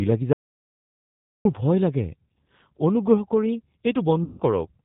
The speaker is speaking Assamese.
লাগি মোৰ ভয় লাগে। অনুগ্ৰহ কৰি এইটো বন্ধ কৰক।